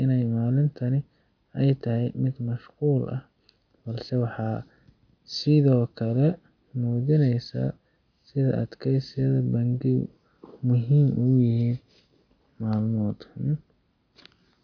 ineey malintani aay tahay mid mashquul ah balse waxaa sido kale muujineysa, sida aay bankiyada muhiim ugu yihiin malmoodka.